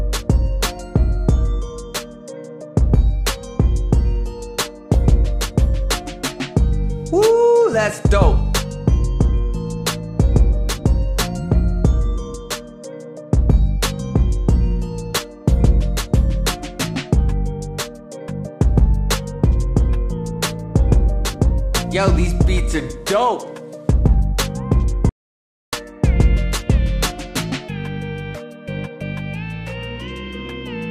that's dope. Yo, these beats are dope.